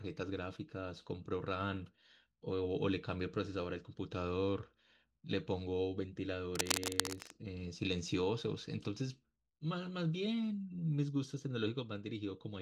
tarjetas gráficas, compro RAM o, o le cambio el procesador al computador, le pongo ventiladores eh, silenciosos. Entonces, más, más bien mis gustos tecnológicos van dirigidos como al,